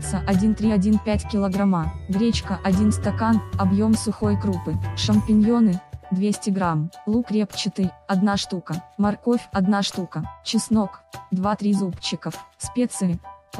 1,315 кг, гречка 1 стакан, объем сухой крупы, шампиньоны 200 грамм, лук репчатый 1 штука, морковь 1 штука, чеснок 2-3 зубчиков, специи по